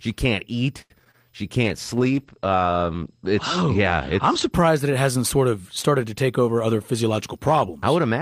she can't eat. She can't sleep. Um, it's Whoa. yeah. It's, I'm surprised that it hasn't sort of started to take over other physiological problems. I would